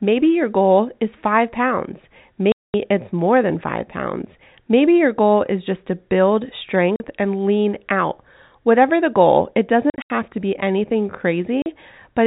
Maybe your goal is five pounds. Maybe it's more than five pounds. Maybe your goal is just to build strength and lean out. Whatever the goal, it doesn't have to be anything crazy, but